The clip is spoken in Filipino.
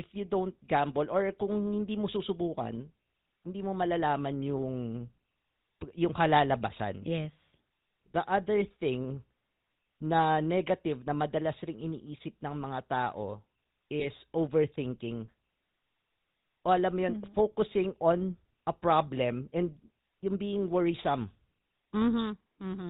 if you don't gamble or kung hindi mo susubukan, hindi mo malalaman yung yung kalalabasan. Yes. The other thing na negative na madalas ring iniisip ng mga tao is overthinking. O alam mo yun, mm-hmm. focusing on a problem and yung being worrisome. Mm-hmm. Mm-hmm.